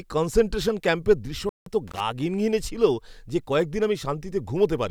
concentration ক্যাম্পের দৃশ্যটা এত গা ঘিনঘিনে ছিল যে কয়েক দিন আমি শান্তিতে ঘুমাতে